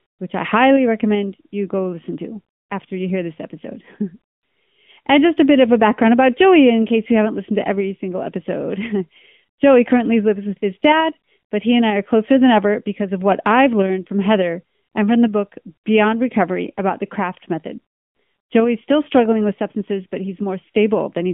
which I highly recommend you go listen to after you hear this episode. and just a bit of a background about Joey in case you haven't listened to every single episode. Joey currently lives with his dad, but he and I are closer than ever because of what I've learned from Heather and from the book Beyond Recovery about the Craft method. Joey's still struggling with substances, but he's more stable than he's